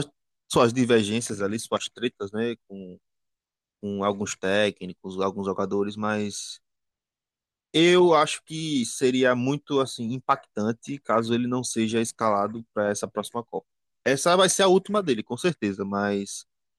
suas divergências ali, suas tretas, né, com, com alguns técnicos, alguns jogadores, mas Eu acho que seria muito assim impactante caso ele não seja escalado para essa próxima Copa. Essa vai ser a última dele, com certeza, mas